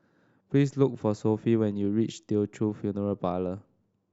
please look for Sophie when you reach Teochew Funeral Parlour